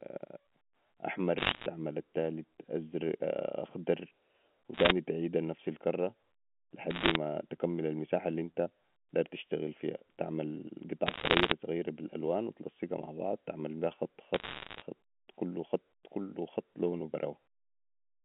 أحمر الثالت اخضر وتاني تعيد نفس الكرة لحدي ما تكمل المساحه الانت داير تشتغل فيها تعمل قطع صغيره صغيره بي الألوان وتلصقا مع بعض تعمل بيها خط خط كل خط لونو براهو